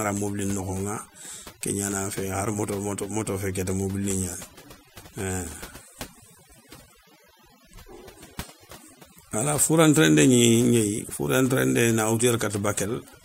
ŋora mobili nokhoŋa, ké gnana féyé hari moto moto fé kéta mobili gnani, hein. Wala foura ntéréndé gni gnéy foura ntérendé na woutou yéré katta bakél